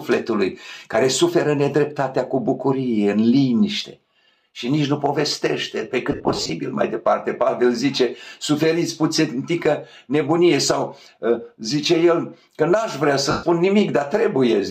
sufletului, care suferă nedreptatea cu bucurie, în liniște și nici nu povestește pe cât posibil mai departe. Pavel zice, suferiți tică nebunie sau uh, zice el că n-aș vrea să spun nimic, dar trebuie,